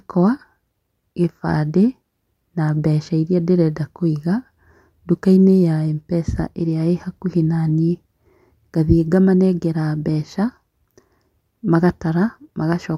yakwa, gĩbandĩ na mbeca iria ndĩrenda kũiga ndukainĩ ya M-pesa ĩrĩa ĩ hakuhĩ naniĩ. Ngathiĩ ngamanengera mbeca, magatara magacoka